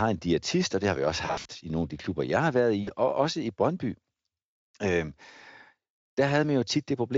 en diætist, og det har vi også haft i nogle af de klubber, jeg har været i, og også i Brøndby, øh, der havde man jo tit det problem,